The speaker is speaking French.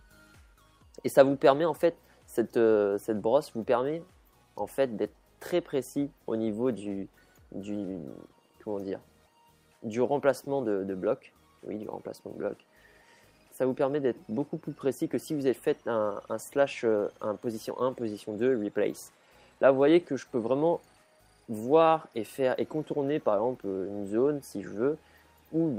Et ça vous permet en fait, cette, euh, brosse vous permet en fait d'être très précis au niveau du, comment dire, du remplacement de, de blocs. Oui, du remplacement de blocs vous permet d'être beaucoup plus précis que si vous avez fait un, slash, euh, un position 1, position 2, replace. Là, vous voyez que je peux vraiment voir et faire et contourner par exemple une zone si je veux ou ne